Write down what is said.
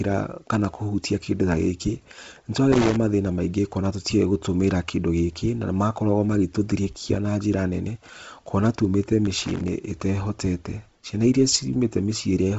kana kũhutia kĩndũ ta gĩkĩ, nĩtwa gereire mathĩna maingĩ kuona tũtioĩ gũtũmĩra kĩndũ ta gĩkĩ, na nĩ makoragwo magĩtũthirĩkia na njĩra nene, kuona tũmĩte mĩciĩ ĩtehotete, ciana iria ciumĩte mĩciĩ ĩrĩa